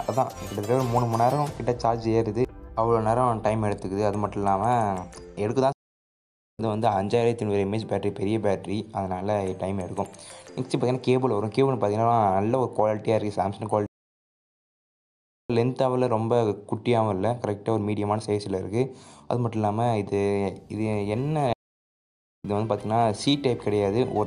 அதான் கிட்டத்தட்ட ஒரு மூணு மணி நேரம் கிட்ட சார்ஜ் ஏறுது அவ்வளோ நேரம் டைம் எடுத்துக்குது அது மட்டும் இல்லாமல் எடுக்க தான் இருக்கிறது வந்து அஞ்சாயிரத்தி நூறு எம்ஏஹெச் பேட்டரி பெரிய பேட்டரி அதனால் டைம் எடுக்கும் நெக்ஸ்ட் பார்த்திங்கன்னா கேபிள் வரும் கேபிள் பார்த்திங்கன்னா நல்ல ஒரு குவாலிட்டியாக இருக்குது சாம்சங் குவாலிட்டி லென்த்தாகவும் ரொம்ப குட்டியாகவும் இல்லை கரெக்டாக ஒரு மீடியமான சைஸில் இருக்குது அது மட்டும் இல்லாமல் இது இது என்ன இது வந்து பார்த்திங்கன்னா சி டைப் கிடையாது ஒரு